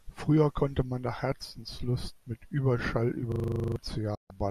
Früher konnte man nach Herzenslust mit Überschall über Ozean